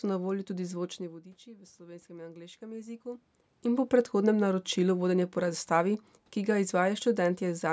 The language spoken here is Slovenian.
na voljo tudi zvočni vodiči v slovenskem in angleškem jeziku in po predhodnem naročilu vodenje po razstavi, ki ga izvajajo študentje